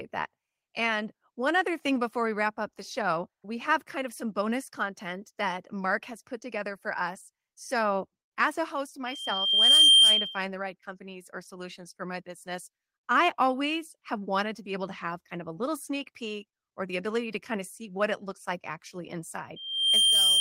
that. And one other thing before we wrap up the show, we have kind of some bonus content that Mark has put together for us. So, as a host myself, when I'm trying to find the right companies or solutions for my business, I always have wanted to be able to have kind of a little sneak peek or the ability to kind of see what it looks like actually inside. And so when